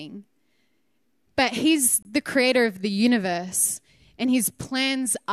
but He's the creator of the universe, and His plans